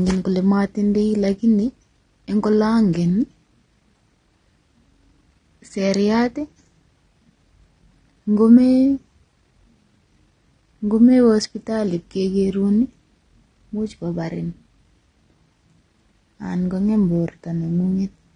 angen kole motindoi, lakini ng'olongen seriat ngomewe sipitalit kegerun ii ko imuch kobarin anan kong'em borto neng'ung'et